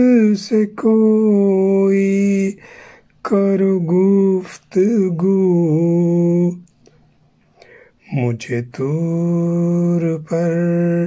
سے کوئی کر گفتگو مجھے دور پر